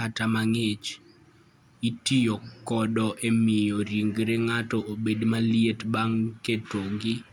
kata mang'ich: Itiyo kode e miyo ringre ng'ato obed maliet bang' ketogi